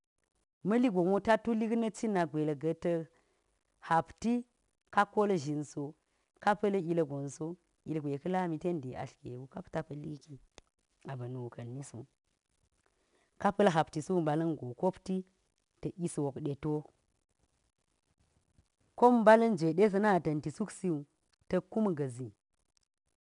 ma̱ligon wo ta tulikna cini gwel ga̱ ta tak hupti kapo kal zhingo ka pa̱l ilgonso ilgwe kalami ten di ati ge wa kap ta pa̱li ki aba̱ nu ka̱n niso. Ka pa̱l hopti suk mbala̱ngo kopti tik yis wok de tiwo. Kop mbala̱n jwe de sena da̱nti suksiwu ta̱k kan ga̱zi